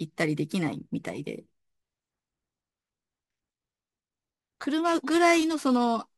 行ったりできないみたいで、車ぐらいのその、